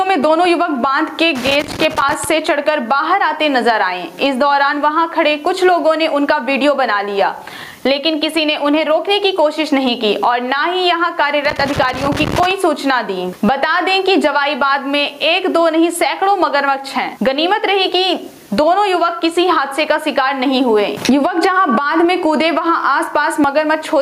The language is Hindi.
में दोनों युवक बांध के गेज के पास से चढ़कर बाहर आते नजर आए इस दौरान वहां खड़े कुछ लोगों ने उनका वीडियो बना लिया लेकिन किसी ने उन्हें रोकने की कोशिश नहीं की और ना ही यहाँ कार्यरत अधिकारियों की कोई सूचना दी बता दें कि जवाईबाद में एक दो नहीं सैकड़ों मगरमच्छ हैं गनीमत रही कि दोनों युवक किसी हादसे का शिकार नहीं हुए युवक जहां बांध में कूदे वहां आसपास मगरमच्छ होते